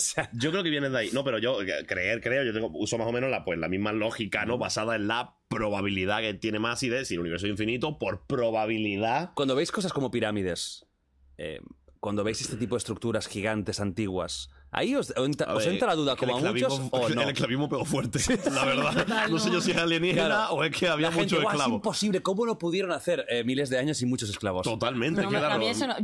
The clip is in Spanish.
yo creo que viene de ahí. No, pero yo eh, creer, creo, yo tengo, uso más o menos la, pues, la misma lógica, ¿no? Basada en la probabilidad que tiene más y el universo infinito, por probabilidad. Cuando veis cosas como pirámides, eh, cuando veis este tipo de estructuras gigantes antiguas, ahí os, entra, la duda, como a muchos. O El esclavismo pegó fuerte, la verdad. no, sé yo si es alienígena o es que había muchos esclavos. Es imposible, ¿cómo lo pudieron hacer eh, miles de años y muchos esclavos? Totalmente, claro.